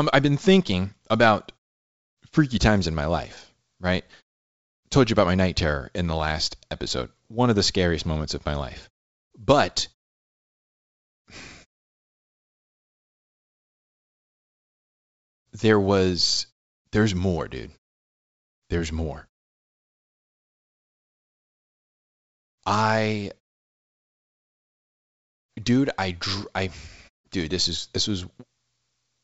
I've been thinking about freaky times in my life, right? Told you about my night terror in the last episode. One of the scariest moments of my life. But there was there's more, dude there's more. I, dude, I, I, dude, this is, this was,